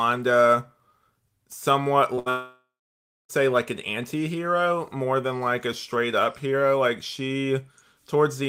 Wanda somewhat like say like an anti-hero more than like a straight up hero like she towards the